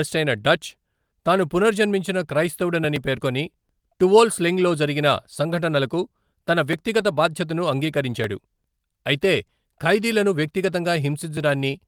అరెస్టయిన Duch, తాను పునర్జన్మించిన క్రైస్తవుడనని పేర్కొని, టువోల్ స్లెంగ్లో జరిగిన సంఘటనలకు తన వ్యక్తిగత బాధ్యతను అంగీకరించాడు, అయితే ఖైదీలను వ్యక్తిగతంగా హింసించడాన్ని